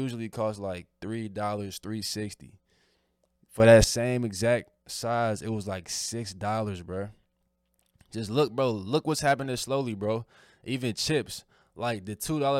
usually cost like three dollars, three sixty. For that same exact size, it was like six dollars, bro. Just look, bro. Look what's happening slowly, bro. Even chips, like the two dollar